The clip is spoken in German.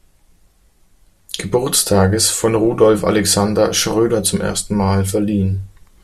Geburtstages von Rudolf Alexander Schröder zum ersten Mal verliehen.